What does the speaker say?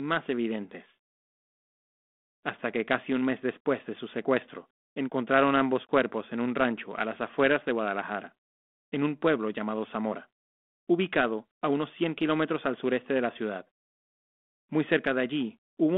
más evidentes. Hasta que casi un mes después de su secuestro, encontraron ambos cuerpos en un rancho a las afueras de Guadalajara, en un pueblo llamado Zamora, ubicado a unos 100 kilómetros al sureste de la ciudad. Muy cerca de allí hubo